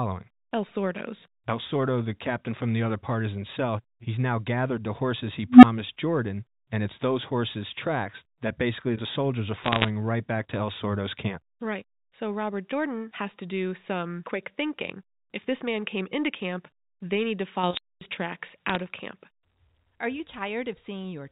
following? El Sordo's. El Sordo, the captain from the other partisan cell, he's now gathered the horses he promised Jordan, and it's those horses' tracks that basically the soldiers are following right back to El Sordo's camp. Right. So Robert Jordan has to do some quick thinking. If this man came into camp, they need to follow his tracks out of camp. Are you tired of seeing your